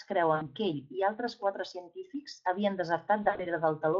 creuen que ell i altres quatre científics havien desertat darrere del Teló